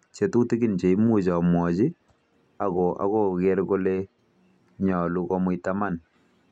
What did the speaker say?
che tutikin cheimuch amwachi kot koit koker kole nyolu komuita iman.